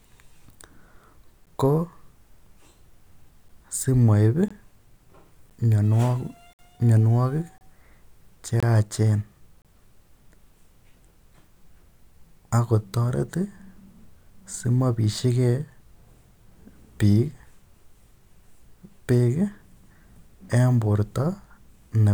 ko simaip mianwagik che yaachen ak kotaret asimapishi gei peek eng' porta